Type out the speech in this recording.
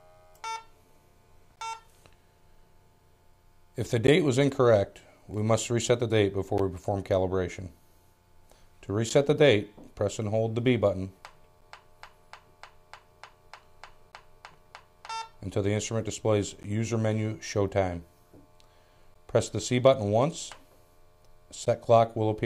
If the date was incorrect, we must reset the date before we perform calibration. To reset the date, press and hold the B button until the instrument displays user menu show time. Press the C button once, set clock will